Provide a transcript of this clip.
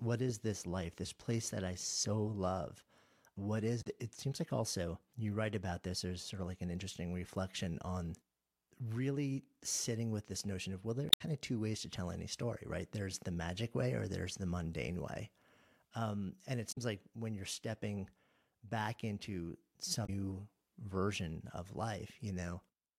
what is this life? This place that I so love. What is it seems like also you write about this. There's sort of like an interesting reflection on really sitting with this notion of well there kind of two ways to tell any story right there's the magic way or there's the mundane way um, and it seems like when you're stepping back into some new version of life you know